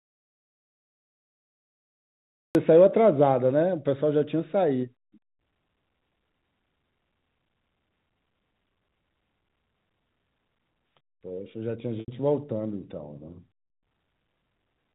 saiu atrasada, né? O pessoal já tinha saído. Poxa, já tinha gente voltando, então, né?